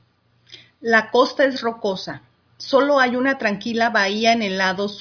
La costa es rocosa, sólo hay una tranquila bahía en el lado